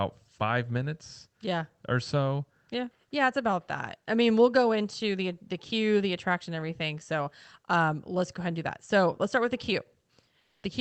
five minutes. Yeah. Or so. Yeah. Yeah, it's about that. I mean, we'll go into the the queue, the attraction, everything. So um, let's go ahead and do that. So let's start with the queue. The queue